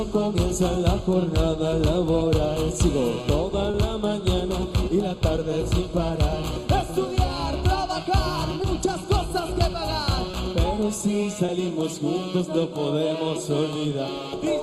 comienza la jornada laboral, sigo toda la mañana y la tarde sin parar. Estudiar, trabajar, muchas cosas que pagar. Pero si salimos juntos no podemos olvidar.